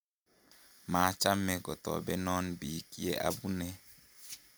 machame kotobenon biik ye abune